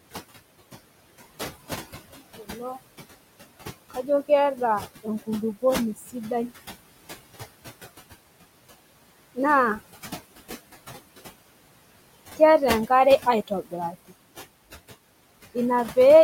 adol ajo kisapukin kulo ajobkeeta enkulukuoni sidai na keeta enkare aitobiraki inaboidol